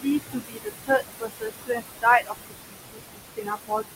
believed to be the third person to have died of the disease in Singapore